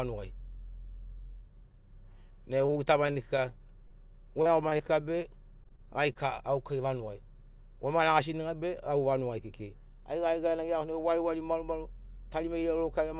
vanugai nai gugitamani kika goiagomani kika be gai ka kekei vanugai goma ragasini be au vanugai kekei aigana aigana geiagoni wari wari maoro maoro tarima irau irau gema